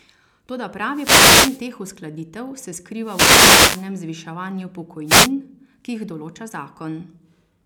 Toda pravi problem teh uskladitev se skriva v linearnem zviševanju pokojnin, ki jih določa zakon.